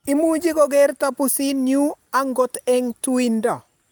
Imuchi kokerto pusinyu angot eng' tuindo